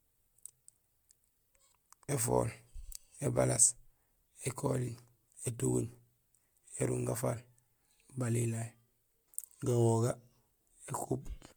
éfool, ébalaas, ékoling, étuguuñ, érungafaal. gawoga, ékuub,